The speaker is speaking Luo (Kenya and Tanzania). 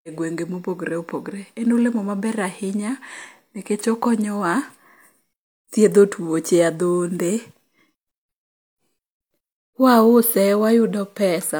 e gwenge mopogre opogre. En olemo maber ahinya nikech okonyowa thiedho tuoche adhonde. Kwause wayudo pesa